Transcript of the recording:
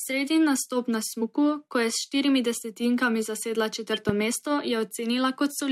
Sredin nastop na smuku, ko je s štirimi desetinkami zasedla četrto mesto, je ocenila kot